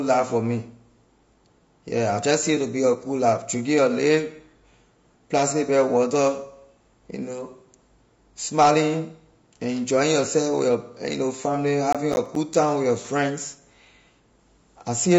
life for me yeah I just see it to be a good life drinking your lay plastic bag water you know smiling and enjoying yourself with your you know family having your good time with your friends I see it